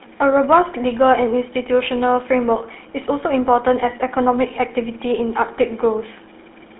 A robust legal and institutional framework is also important as economic activity in Arctic grows